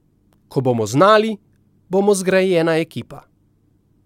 Ko bomo znali, bomo zgrajena ekipa.